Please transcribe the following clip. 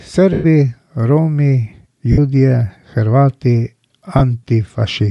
Srbi, Romi, Judje, Hrvati, antifašisti.